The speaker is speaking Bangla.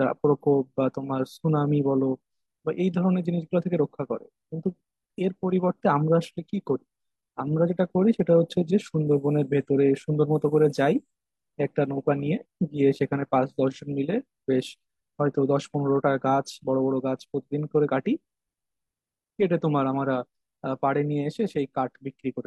আ- প্রকোপ বা তোমার সুনামি বলো বা এই ধরনের জিনিসগুলো থেকে রক্ষা করে কিন্তু এর পরিবর্তে আমরা আসলে কি করি আমরা যেটা করি সেটা হচ্ছে যে সুন্দরবনের ভেতরে সুন্দর মতো করে যাই একটা নৌকা নিয়ে গিয়ে সেখানে পাঁচ দশজন মিলে বেশ হয়তো দশ পনেরোটা গাছ বড় বড় গাছ প্রতিদিন করে কাটি কেটে তোমার আমরা আহ, পাড়ে নিয়ে এসে সেই কাঠ বিক্রি করে